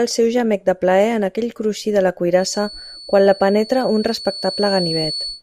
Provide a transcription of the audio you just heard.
el seu gemec de plaer en aquell cruixir de la cuirassa quan la penetra un respectable ganivet.